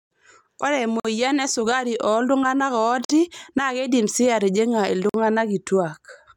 oree emoyian esukari ooltunganak ooti naa keidim sii atijinga iltunganak kituak.